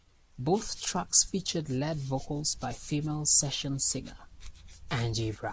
Both tracks featured lead vocals by female session singer Angie